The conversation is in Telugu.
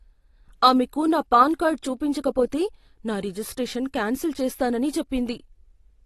ఆమెకు నా పాన్ కార్డ్ చూపించకపోతే నా రిజిస్ట్రేషన్ క్యాన్సిల్ చేస్తానని చెప్పింది.